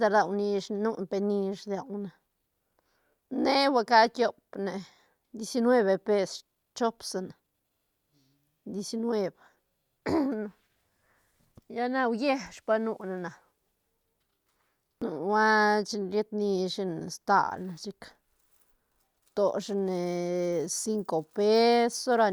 rdua nish ne nu pe nish rdaune ne huaca a tiop ne diecinueve pes chop sine diecinueb lla na uiesh pa nu ne na nubuelt chin riet nishine stalne chic toshine cinco peso ra